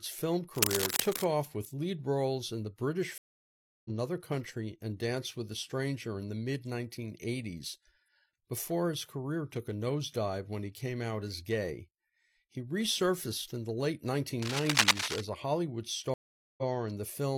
film career took off with lead roles in the British Another Country and Dance with a Stranger in the mid 1980s, before his career took a nosedive when he came out as gay. He resurfaced in the late 1990s as a Hollywood star in the film